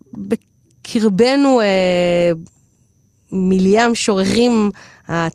בקרבנו אה, מיליי המשוררים